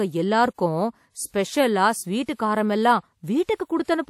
எல்லாருக்கும், ஸ்பெஷலா ஸ்வீட், காரமெல்லாம் வீட்டுக்கு குடுத்து